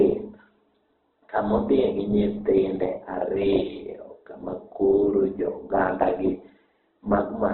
kamo dhiye gi nyithinde ariyo kama koro jo oganda gi mag